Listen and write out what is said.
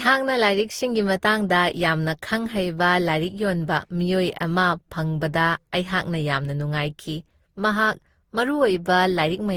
ꯑꯩꯍꯥꯛꯅ ꯂꯥꯏꯔꯤꯛꯁꯤꯡꯒꯤ ꯃꯇꯥꯡꯗ ꯌꯥꯝꯅ ꯈꯪ ꯍꯩꯕ ꯂꯥꯏꯔꯤꯛ ꯌꯣꯟꯕ ꯃꯤꯑꯣꯏ ꯑꯃ ꯐꯪꯕꯗ ꯑꯩꯍꯥꯛꯅ ꯌꯥꯝꯅ ꯅꯨꯡꯉꯥꯏꯈꯤ ꯫ ꯃꯍꯥꯛ ꯃꯔꯨꯑꯣꯏꯕ ꯂꯥꯏꯔꯤꯛ